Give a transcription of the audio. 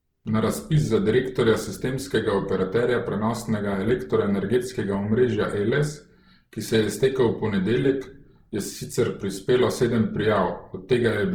Na razpis za direktorja sistemskega operaterja prenosnega elektroenergetskega omrežja Eles, ki se je iztekel v ponedeljek, je sicer prispelo sedem prijav, od tega je